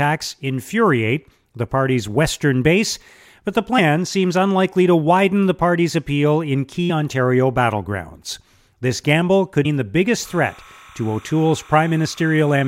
tax infuriate the party's Western base, but the plan seems unlikely to widen the party's appeal in key Ontario battlegrounds. This gamble could mean the biggest threat to O'Toole's prime ministerial